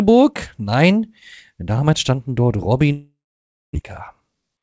Magdeburg. Nein, damals standen dort Robin Angelika.